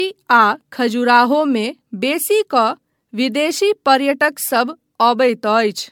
आ खजुराहो मे बेसी कऽ विदेशी पर्यटकसभ अबैत अछि।